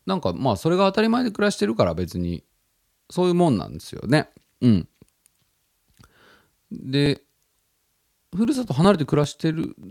なんかまあそれが当たり前で暮らしてるから別にそういうもんなんですよね。うん、でふるさと離れて暮らしてる